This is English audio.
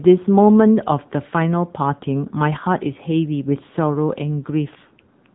this moment of the final parting my heart is heavy with sorrow and grief